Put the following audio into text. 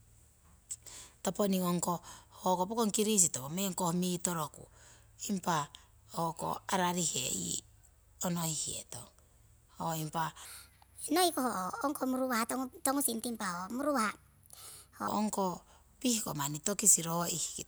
Toponing hoko pokong kirisi toponing meng kohrukoruku pokong kirisi topomeng koh mitoroku impa arariheyii onohihetong. Ho noiko ho ong muruwah tongusing timpa ho muruwah ho ongko. pihko manni tokisiro ho ihkita